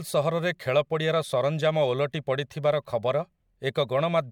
ସହରରେ ଖେଳ ପଡ଼ିଆର ସରଞ୍ଜାମ ଓଲଟି ପଡ଼ିଥିବାର ଖବର ଏକ ଗଣମାଧ୍ୟମ